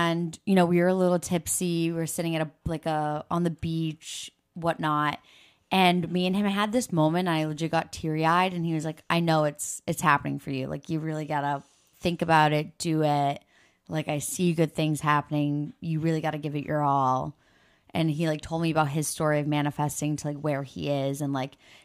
And you know, we were a little tipsy. We were sitting at a like a on the beach, whatnot. And me and him had this moment. I legit got teary eyed, and he was like, "I know it's it's happening for you. Like you really gotta think about it, do it. Like I see good things happening. You really gotta give it your all." and he like told me about his story of manifesting to like where he is and like